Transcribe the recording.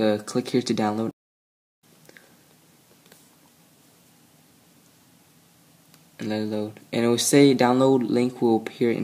the click here to download And let it load. And it will say download link will appear in